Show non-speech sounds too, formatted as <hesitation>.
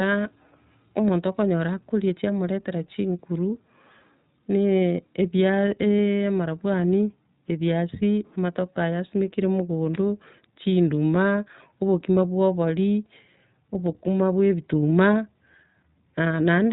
omonto okonyora akoria chiamoretera chinguru, nee ebia- e- amanyabwari, ebiasi, amatoke aya asimekire mogondo, chinduma, obokima bwo obori, obokima bwo ebituma, <hesitation> naende